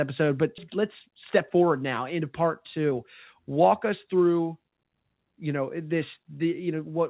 episode. But let's step forward now into part two. Walk us through, you know, this the you know what